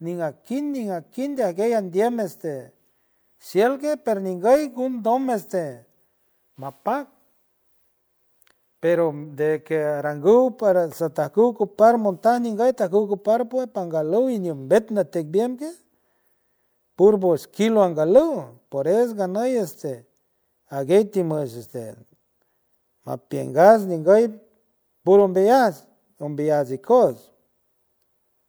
niniaqui, niniaqui andiem este xielgue pernieguy gundom este mapak pero de que arangu para taza kukupar montan tampoco kupar pue para ganu mbet tampoco ocuparlo por eso gumo este tampoco ocuparlo aguetsi mapienyatinguy puro umbeyuts, umbeyuts ikoots.